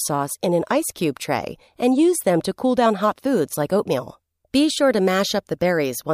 applesauce in an ice cube tray and use them to cool down hot foods like oatmeal. Be sure to mash up the berries